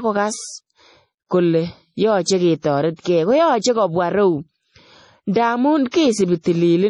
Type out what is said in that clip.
kakogas kole yoche ketoretkee, koyoche kobwaa ireu ndamun kisibii tilindoo,